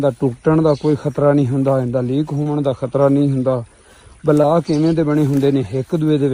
ਇਹਦਾ ਟੁੱਟਣ ਦਾ ਕੋਈ ਖਤਰਾ ਨਹੀਂ ਹੁੰਦਾ ਇਹਦਾ ਲੀਕ ਹੋਣ ਦਾ ਖਤਰਾ ਨਹੀਂ ਹੁੰਦਾ ਬਲਾਕ ਇਵੇਂ ਦੇ ਬਣੇ ਹੁੰਦੇ ਨੇ ਇੱਕ ਦੂਏ ਦੇ